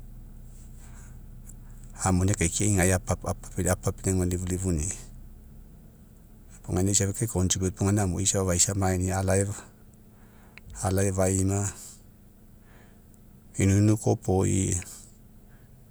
amu gaina akaikiai gae apapinauga lififuni'i. Gaina safa ke gaina amui safa faisa maenia a faima, inuinu koaopoi,